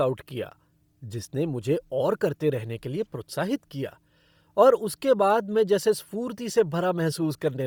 किया जिसने मुझे और करते रहने के लिए प्रोत्साहित किया और उसके बाद मैं जैसे स्फूर्ति से भरा महसूस करने